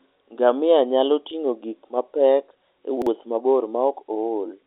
Ngamia nyalo ting'o gik mapek e wuoth mabor maok ool.